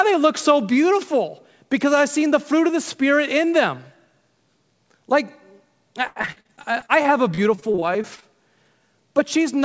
they look so beautiful because I've seen the fruit of the Spirit in them. Like, I have a beautiful wife, but she's